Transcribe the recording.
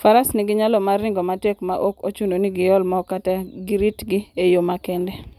Faras nigi nyalo mar ringo matek maok ochuno ni giol mo kata giritgi e yo makende.